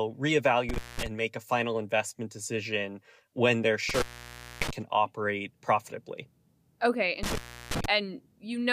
reevaluate and make a final investment decision when they're sure can operate profitably. Okay, And you